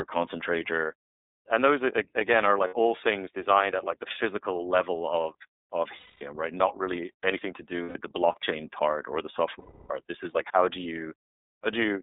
concentrator. And those, again, are like all things designed at like the physical level of of Helium, right? Not really anything to do the blockchain part or the software part. This is like, how do you, how do you